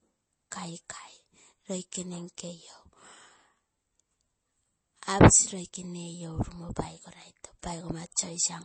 kaikai, loikene nke iou. Aposi loikenee lourumo paigoma choice an